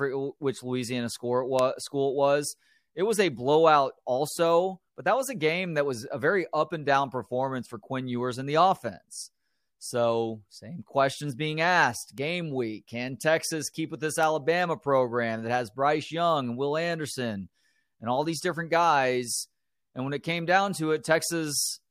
forget which Louisiana score it was, school it was. It was a blowout, also, but that was a game that was a very up and down performance for Quinn Ewers and the offense. So, same questions being asked game week. Can Texas keep with this Alabama program that has Bryce Young and Will Anderson and all these different guys? And when it came down to it, Texas,